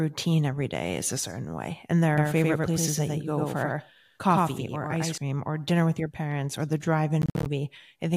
routine every day is a certain way. And there are favorite places that you go for coffee or ice cream or dinner with your parents or the drive in movie. I